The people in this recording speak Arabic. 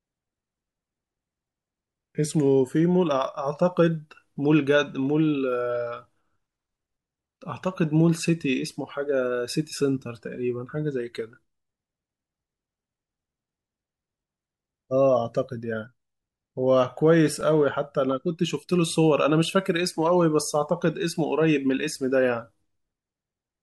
اسمه في مول أع- أعتقد مول جد مول آه، أعتقد مول سيتي اسمه حاجة سيتي سنتر تقريبا حاجة زي كده اه أعتقد يعني هو كويس أوي حتى أنا كنت شفت له صور أنا مش فاكر اسمه أوي بس أعتقد اسمه قريب من الاسم ده يعني